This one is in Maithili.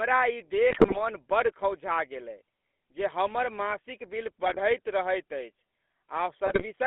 ई देखि मन बड़ खौंझा गेलय जे हमर मासिक बिल बढ़ैत रहैत अछि, आ सर्विसक